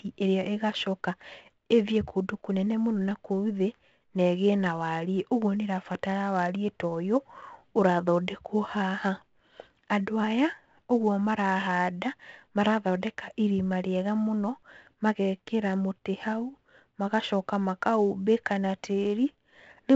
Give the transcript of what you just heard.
ĩrĩa ĩgacoka ĩthiĩ kũndũ kũnene mũno nakũu thĩ negĩe na wariĩ, ũgwo nĩrabatara wariĩ ta ũyũ ũrathondekwo haha. Andũ aya ũgwo marahanda, marathondeka irima rĩega mũno magekĩra mũtĩ hau magacoka makaumbĩka na tĩĩri, rĩu